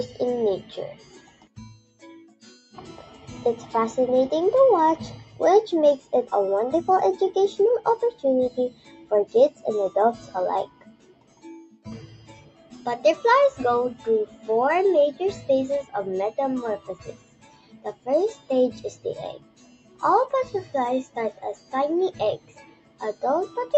in nature. It's fascinating to watch, which makes it a wonderful educational opportunity for kids and adults alike. Butterflies go through four major stages of metamorphosis. The first stage is the egg. All butterflies start as tiny eggs Adult